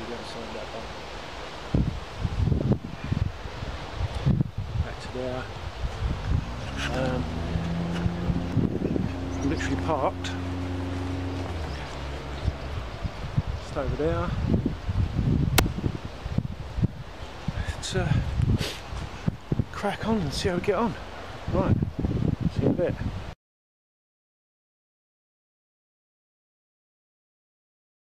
the other side of that boat there. Um, literally parked just over there. Let's uh, crack on and see how we get on. Right, see you in a bit.